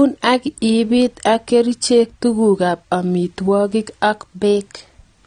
ak ibiit ak kerichek tuguk ab amitwogik ak beek.